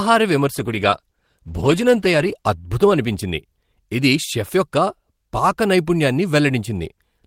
ఆహార విమర్శకుడిగా, భోజనం తయారీ అద్భుతమనిపించింది, ఇది షెఫ్ యొక్క పాక నైపుణ్యాన్ని వెల్లడించింది.